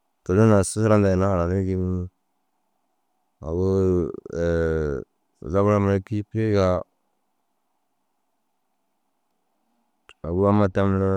Toore na susura hundaa ginna hananirig ni. Agu labara mere kîyikirigaa agu amma ta mura